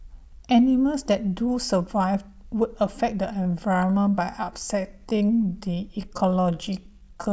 animals that do survive would affect the environment by upsetting the ecological